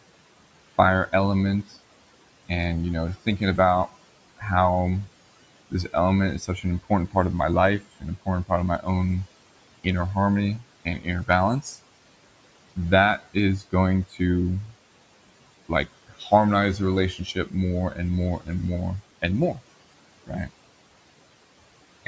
fire element and you know thinking about how this element is such an important part of my life an important part of my own inner harmony and inner balance that is going to like harmonize the relationship more and more and more and more right